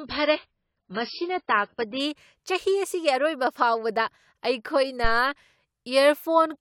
ꯐꯔꯦ! ꯃꯁꯤꯅ ꯇꯥꯛꯄꯗꯤ ꯆꯍꯤ ꯑꯁꯤꯒꯤ ꯑꯔꯣꯏꯕ ꯐꯥꯎꯕꯗ ꯑꯩꯈꯣꯏꯅ ꯏꯌꯔꯐꯣꯟ